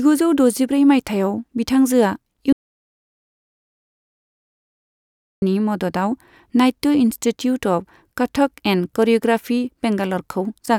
जिगुजौ द'जिब्रै मायथाइयाव बिथांजोआ संघनि मददआव Natya institute of Kathak and choreography, बेंगाल'रखौ